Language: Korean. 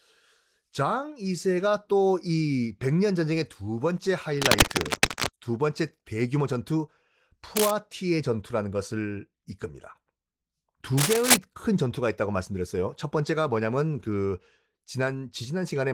장 2세가 또 이 백년 전쟁의 두 번째 하이라이트, 두 번째 대규모 전투 푸아티의 전투라는 것을 이끕니다. 두 개의 큰 전투가 있다고 말씀드렸어요. 첫 번째가 뭐냐면 그 지난 지지난 시간에